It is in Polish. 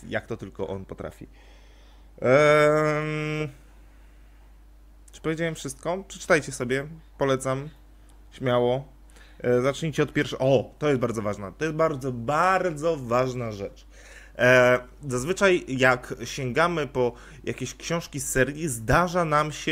jak to tylko on potrafi. Czy powiedziałem wszystko? Przeczytajcie sobie, polecam, śmiało. E, zacznijcie od pierwszego. O, to jest bardzo ważna. To jest bardzo, bardzo ważna rzecz. E, zazwyczaj jak sięgamy po jakieś książki z serii, zdarza nam się